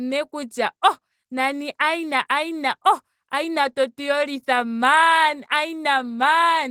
nee kutya oh nani aina aina oh- aina totu ylitha maan. Aina maan.